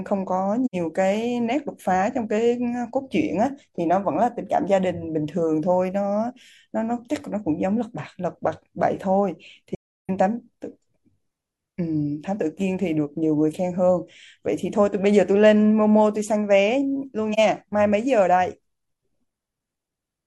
không có nhiều cái nét đột phá trong cái ờ, cốt truyện á thì nó vẫn là tình cảm gia đình bình thường thôi nó nó nó chắc nó cũng giống Lật Mặt Lật Mặt bảy thôi thì phim Thám Tử Ừ, Thám Tử Kiên thì được nhiều người khen hơn vậy thì thôi tôi bây giờ tôi lên Momo tôi săn vé luôn nha mai mấy giờ đây